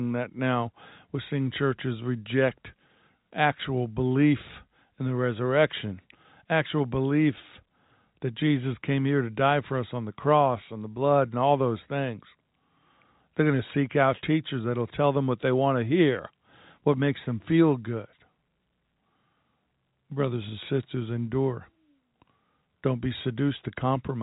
that now. We're seeing churches reject actual belief in the resurrection, actual belief that Jesus came here to die for us on the cross and the blood and all those things. They're going to seek out teachers that'll tell them what they want to hear, what makes them feel good. Brothers and sisters, endure. Don't be seduced to compromise.